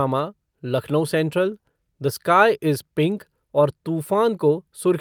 drama 'Lucknow central', 'the sky is pink' और 'तूफान' को